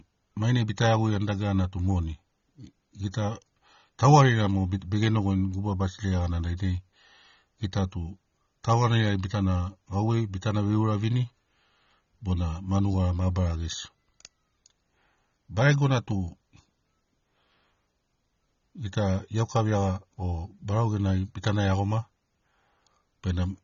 mai nai bita iaguani dagarana tu moni gita tauganira mo begenogoini guba basileia gana dainai gita tu tauganirai bitana gauvei bitana veuravini bona ma nugara mabarana gesi baregoa tu gita iauka veaga o barau genai bitana iagoma benamo